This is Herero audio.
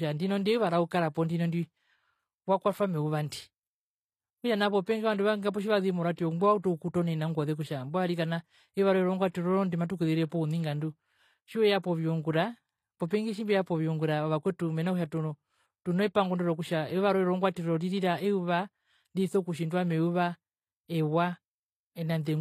nindoni euva ra ukarapo ndino ndi wakwatwa meuva ndi okutja popengi ovandu tjivazuu moradio ngwautu okukutonena kutja mbwae arikana euva roe rongwatero oondo matukuzerirepo ouningandu tjiweya poviungura popengi tjimbeya poviungura mena kutja ovakwetu mena rokutja tunepango ndo rokutja eyuva roye rongwatero tuyuva ndiso kutjindwa meyuva ewa enandengu